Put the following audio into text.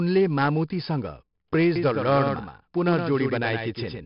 उनले मामुतीसँग praise the लर्डमा पुन जोडी बनाएकी छिन्।